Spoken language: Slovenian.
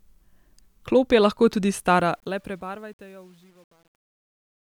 Klop je lahko tudi stara, le prebarvajte jo v živo barvo!